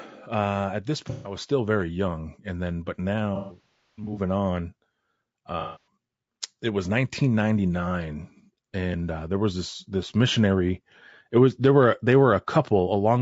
uh, at this point was still very young, and then but now moving on, uh, it was 1999, and uh, there was this this missionary. It was there were they were a couple along